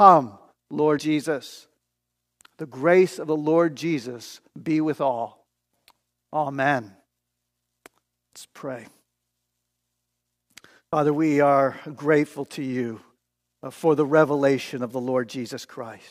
Come, Lord Jesus. The grace of the Lord Jesus be with all. Amen. Let's pray. Father, we are grateful to you uh, for the revelation of the Lord Jesus Christ.